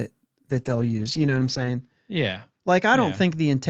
that that they'll use. You know what I'm saying? Yeah. Like I don't yeah. think the